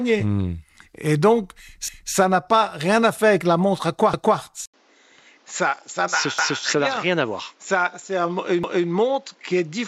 Hmm. Et donc, ça n'a pas rien à faire avec la montre à quartz. Ça, ça n'a rien. à voir. Ça, c'est une montre qui est différente. Et